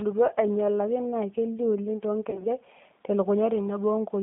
ainyalaki naa kelio oleng' toonkejek, telukunya tenebo